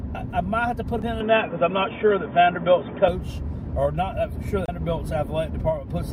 I, I, might have to put pin in that because I'm not sure that Vanderbilt's coach or not I'm uh, sure that Vanderbilt's athletic department puts